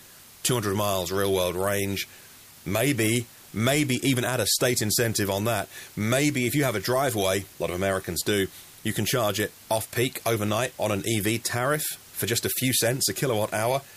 200 miles real world range. Maybe, maybe even add a state incentive on that. Maybe if you have a driveway, a lot of Americans do, you can charge it off peak overnight on an EV tariff for just a few cents a kilowatt hour.